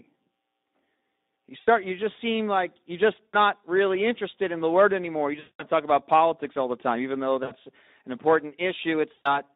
You start you just seem like you're just not really interested in the word anymore. You to talk about politics all the time, even though that's an important issue, it's not